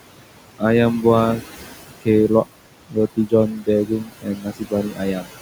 ayam Buah Keluak Roti John Daging and Nasi Briyani ayam